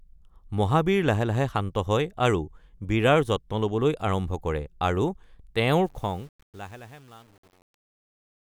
মহাবীৰে লাহে লাহে শান্ত হয় আৰু বীৰাৰ যত্ন ল’বলৈ আৰম্ভ কৰে, আৰু তেওঁৰ খং লাহে লাহে ম্লান হবলৈ ধৰে।